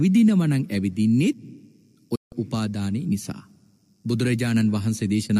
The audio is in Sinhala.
ඇවිදිනවනං ඇවිදින්නෙත් උපාදානය නිසා. බුදුරජාණන් වහන්සේ දේශනා